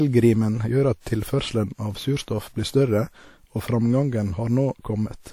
Cornell-grimen gjør at tilførselen av surstoff blir større og framgangen har nå kommet.